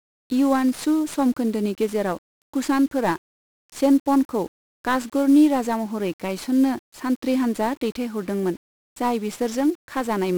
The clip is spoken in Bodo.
इयुआनचु सम खोन्दोनि गेजेराव, कुषाणफोरा चेनपनखौ काशगरनि राजा महरै गायसन्नो सान्थ्रि हान्जा दैथायहरदोंमोन, जाय बिसोरजों खाजानायमोन।